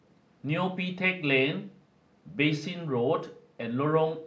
Neo Pee Teck Lane Bassein Road and Lorong